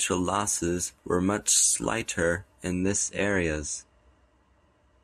losses were much slighter in this areas.